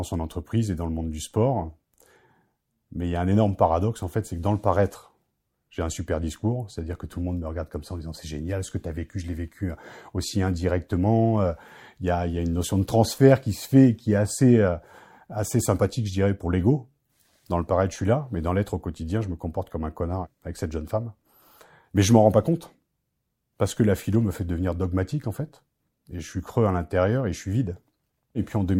en entreprise et dans le monde du sport. Mais il y a un énorme paradoxe, en fait, c'est que dans le paraître, j'ai un super discours, c'est-à-dire que tout le monde me regarde comme ça en disant c'est génial ce que tu as vécu, je l'ai vécu euh, aussi indirectement. Euh, il y, a, une notion de transfert qui se fait qui est assez, euh, assez sympathique, je dirais, pour l'ego. Dans le pareil, je suis là, mais dans l'être au quotidien, je me comporte comme un connard avec cette jeune femme. Mais je m'en rends pas compte, parce que la philo me fait devenir dogmatique en fait, et je suis creux à l'intérieur et je suis vide. Et puis en